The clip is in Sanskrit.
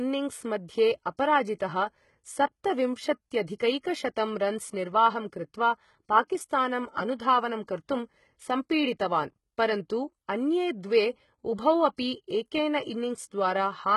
इन्निङ्ग्स मध्ये अपराजितः सप्तविम्शत्यधिकैकशतं रन्स् निर्वाहं कृत्वा, पाकिस्तानं अनुधावनं कर्तुं सम्पीडितवान्, परन्तु अन्ये द्वे, उभौ अपि एकेन इन्निङ्ग्स् द्वारा,